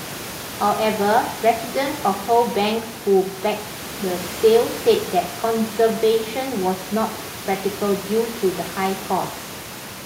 however residents of Pearl Bank who backed the sale said that conservation was not practical due to the high cost